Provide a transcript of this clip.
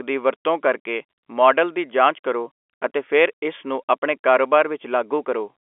ਦੀ ਵਰਤੋਂ ਕਰਕੇ ਮਾਡਲ ਦੀ ਜਾਂਚ ਕਰੋ ਅਤੇ ਫਿਰ ਇਸ ਨੂੰ ਆਪਣੇ ਕਾਰੋਬਾਰ ਵਿੱਚ ਲਾਗੂ ਕਰੋ।